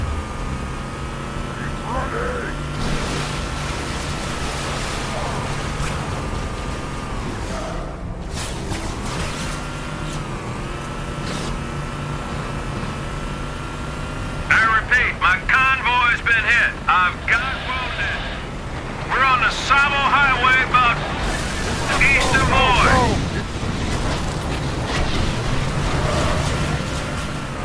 I've got wounded. We're on the Tsavo Highway.